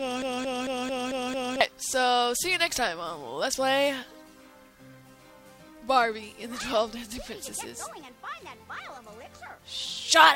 Alright, so see you next time on Let's Play Barbie and the 12 Dancing Princesses. Shut